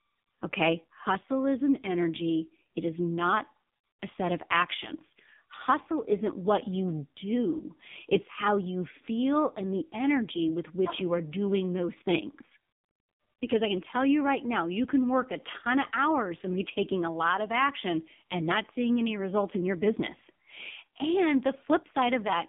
Okay, hustle is an energy, it is not a set of actions. Hustle isn't what you do, it's how you feel and the energy with which you are doing those things. Because I can tell you right now, you can work a ton of hours and be taking a lot of action and not seeing any results in your business. And the flip side of that